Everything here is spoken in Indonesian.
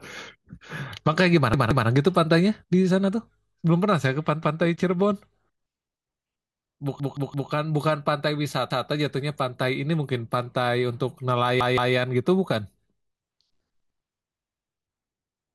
Makanya gimana gitu pantainya di sana tuh? Belum pernah saya ke pantai Cirebon. Bukan bukan pantai wisata jatuhnya pantai ini mungkin pantai untuk nelayan gitu bukan?